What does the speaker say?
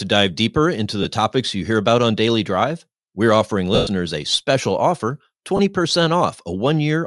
to dive deeper into the topics you hear about on Daily Drive? We're offering listeners a special offer 20% off a one year